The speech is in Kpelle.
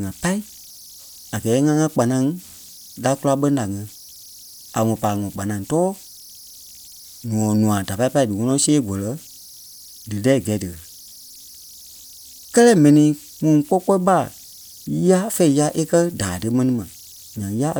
ŋa pâi a gɛɛ ŋa ŋa kpanaŋ lá kula bɛ ŋaŋ ŋí a wɔ̂ pa a ŋɔ kpanaŋ tɔɔ ŋɔnûa da pai pâi dí ŋɔnɔ see kɔlɛ dí lɛ́ɛ gɛ̂i ti. Kɛ́lɛ mɛni ŋuŋ kpɔ́ kpɔɔi ɓa ya fɛ̂ɛ ya e kɛ̀ daai tí mɛni ma. Nyaŋ ya a